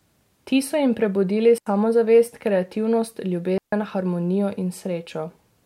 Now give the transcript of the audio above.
Ti so jim prebudili samozavest, kreativnost, ljubezen, harmonijo in srečo.